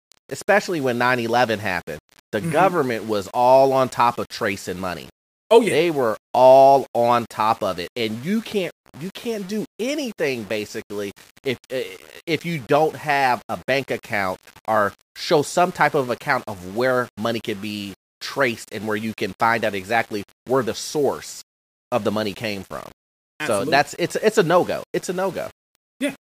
Especially when 9 11 happened, the mm-hmm. government was all on top of tracing money. Oh yeah. They were all on top of it and you can't you can't do anything basically if eh, if you don't have a bank account or show some type of account of where money could be traced and where you can find out exactly where the source of the money came from. Absolutely. So that's it's it's a no go. It's a no go. Yeah,